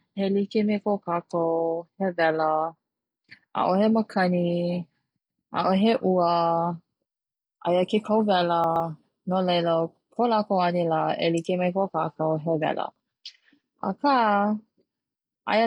e like me ko kakou he wela 'a'ohe makani 'a'ohe ua aia ke kauwela no laila ko lakou 'anila e like me ko kakou he wela aka aia